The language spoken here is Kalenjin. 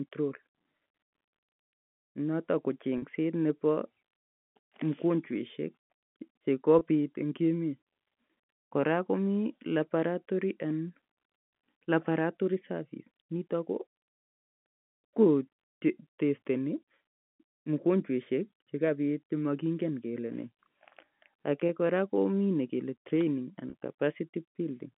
lab koraa